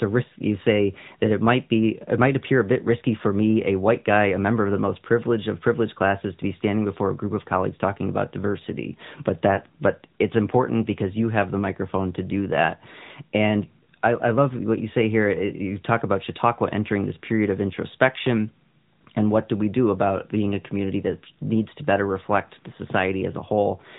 a risk. You say that it might be it might appear a bit risky for me, a white guy, a member of the most privileged of privileged classes, to be standing before a group of colleagues talking about diversity. But that but it's important because you have the microphone to do that, and I, I love what you say here. You talk about Chautauqua entering this period of introspection and what do we do about being a community that needs to better reflect the society as a whole